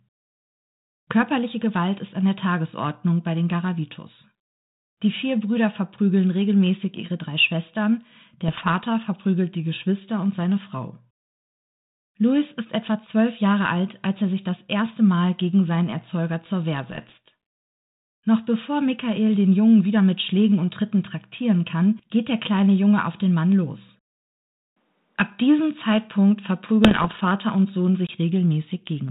Körperliche Gewalt ist an der Tagesordnung bei den Garavitos. Die vier Brüder verprügeln regelmäßig ihre drei Schwestern, der Vater verprügelt die Geschwister und seine Frau. Louis ist etwa zwölf Jahre alt, als er sich das erste Mal gegen seinen Erzeuger zur Wehr setzt. Noch bevor Michael den Jungen wieder mit Schlägen und Tritten traktieren kann, geht der kleine Junge auf den Mann los. Ab diesem Zeitpunkt verprügeln auch Vater und Sohn sich regelmäßig